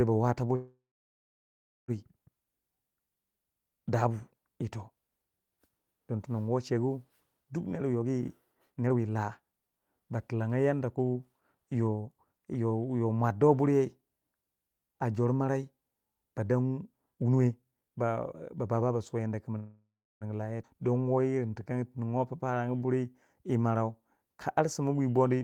ba wata buri dah bu ito don tono nwo chegu duk ner wu yogi ner wiyi lah ba tilanga yan da ku, yoh yoh mwarduwe buri yeh a jor marau ka don wunu we ba ba ba ba suwa yandaku miringu lai yi don wo yir ti ningyiwe yitin tu mwani buri yi tono ka sima bwi bwondi